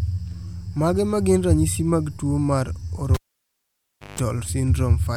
Mage magin ranyisi mag tuo mar syndrome